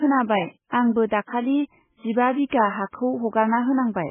खोनाबाय, आं बो दाखालि जिबा बिघा हाखौ हगारना होनांबाय।